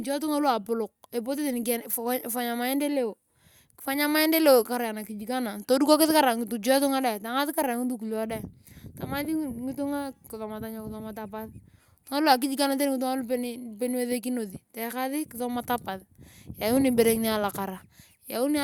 ngitunga luapolok kefanya maendeleo karai anakijij kana todukokis ama tangaasi karai ngisukulio dae tamasi ngitunga kisomata pas eyani ibere ngini alakarani